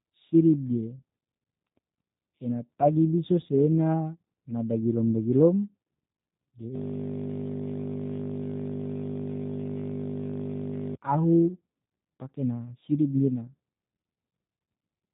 sirip ge ena tagi biso si ena dagilom dagilom ahu pake na sirip gena.